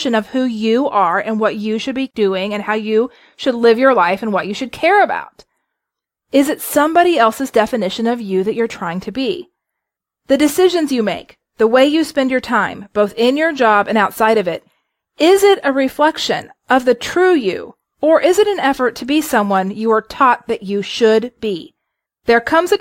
of who you are and what you should be doing and how you should live your life and what you should care about? Is it somebody else's definition of you that you're trying to be? The decisions you make, the way you spend your time, both in your job and outside of it, is it a reflection of the true you or is it an effort to be someone you are taught that you should be? There comes a